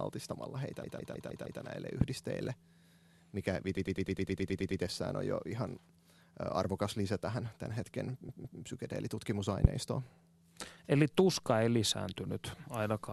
altistamalla heitä näille yhdisteille, mikä itsessään on jo ihan arvokas lisä tähän tämän hetken psykedeelitutkimusaineistoon. Eli tuska ei lisääntynyt ainakaan?